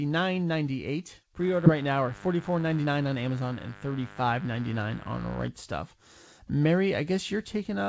59.98. Pre-order right now are forty-four ninety-nine on Amazon and thirty-five ninety-nine on Right Stuf. Mary, I guess you're taking